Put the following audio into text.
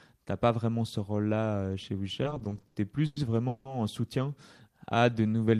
t'as pas vraiment ce rôle-là chez Wisher, donc tu es plus vraiment en soutien à de nouvelles